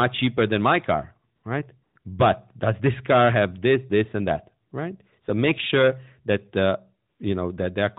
much cheaper than my car, right? But does this car have this, this, and that, right? So make sure that uh, you know that they are